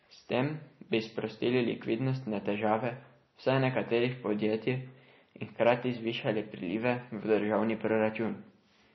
S tem bi sprostili likvidnostne težave vsaj nekaterih podjetij in hkrati zvišali prilive v državni proračun.